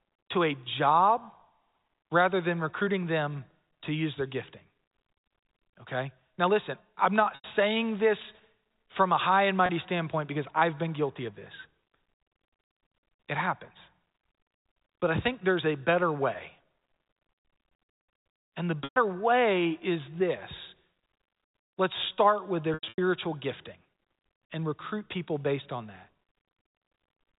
to a job rather than recruiting them to use their gifting. Okay? Now, listen, I'm not saying this from a high and mighty standpoint because I've been guilty of this. It happens. But I think there's a better way. And the better way is this let's start with their spiritual gifting and recruit people based on that.